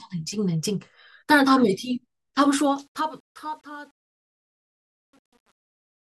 冷静冷静。”但是他没听，他不说，他不他他不听嘛。